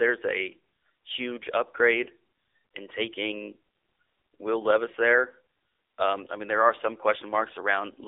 there's a huge upgrade in taking Will Levis there. Um, I mean, there are some question marks around